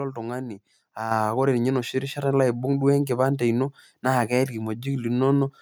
loltung'ani aah kore ninye noshi rishata ilo aibung' duo  enkipande ino naakeyai ilkimojik linono,